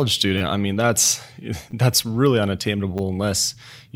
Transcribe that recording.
student, I mean that's that's really unattainable unless you